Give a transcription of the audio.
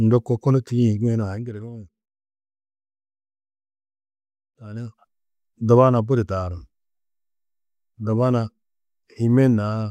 lôko kunu tîyiĩ guyunu a hi ŋgirigiĩ, tani dubana budi daaru. Dubana hîme na